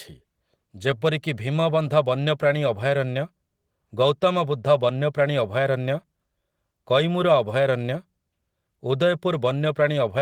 ଯେପରିକି ଭୀମବନ୍ଧ ବନ୍ୟପ୍ରାଣୀ ଅଭୟାରଣ୍ୟ, ଗୌତମ ବୁଦ୍ଧ ବନ୍ୟପ୍ରାଣୀ ଅଭୟାରଣ୍ୟ, କୈମୁର ଅଭୟାରଣ୍ୟ, ଉଦୟପୁର ବନ୍ୟପ୍ରାଣୀ